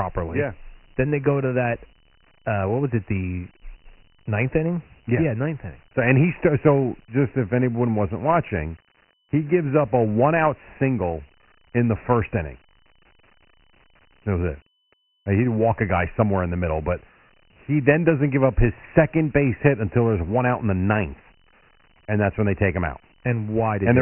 properly. Yeah. Then they go to that. Uh, what was it? The ninth inning. Yeah. yeah, ninth inning. So and he st- so just if anyone wasn't watching, he gives up a one out single in the first inning. That was it. Uh, he'd walk a guy somewhere in the middle, but he then doesn't give up his second base hit until there's one out in the ninth, and that's when they take him out. And why did? And